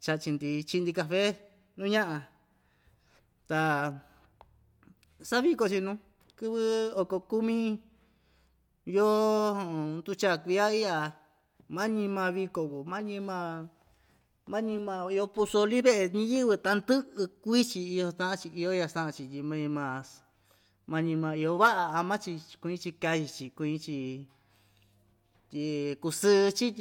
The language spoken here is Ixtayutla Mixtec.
Chachi‑ndi, chiꞌi‑ndi cafe nuu ñaꞌa ta sa viko‑chi nuu kɨvɨ oko kumi yoo nduchaa kuiya iꞌya mañima viko kuu mañimaa mañimaa mañima a iyo posoli veꞌe ñiyɨvɨ tandiꞌi kuii‑chi iso taꞌan‑chi iyo iya staꞌan‑chi tyi mañimaa mañimaa iyo vaꞌa ama‑chi tyi kuñichi kaichi kuñi‑chi tyi, kusɨɨ‑chi